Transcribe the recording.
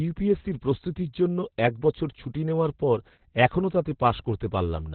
ইউপিএসসির প্রস্তুতির জন্য এক বছর ছুটি নেওয়ার পর এখনও তাতে পাশ করতে পারলাম